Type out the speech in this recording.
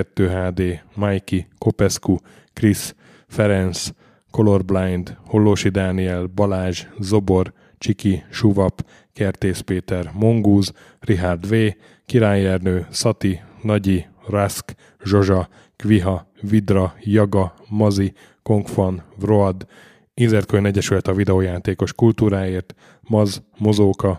MF2HD, Mikey, Kopescu, Krisz, Ferenc, Colorblind, Hollósi Dániel, Balázs, Zobor, Csiki, Suvap, Kertész Péter, Mongúz, Rihárd V, Királyernő, Szati, Nagyi, Rask, Zsozsa, Kviha, Vidra, Jaga, Mazi, Kongfan, Vroad, Inzertkönyv Egyesület a videójátékos kultúráért, Maz, Mozóka,